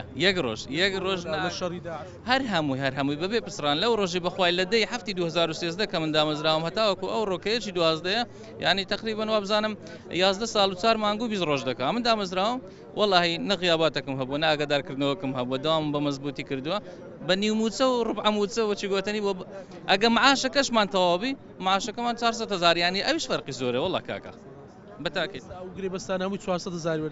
یەک ڕۆژ یەک ڕۆژ هەر هەمووی هەر هەمووی بەبێ پسران لەو ڕۆژی بەخوای لە دەی هەفتی 2013 کە من دامەزراوم هەتاوەکو ئەو ڕۆکەیەکی دوازدەیە ینی تقریبن و بزانم 11 سال و چار مانگو بیز ڕۆژ دەکە من دامەزراوم وڵی نەقییاباتەکەم هەبوو ناگەدارکردنەوەکەم هەبوو دام بە مەزبوتی کردووە بە نیوموچە و ڕبعموچە وەچی گوتنی بۆ ئەگە معاشەکەشمان تەواوی معاشەکەمان 400 هزاریانی ئەوش فەرقی زۆرە وڵە کاکە. بەتاکەیت گرێبستان هەمووی 400 هزار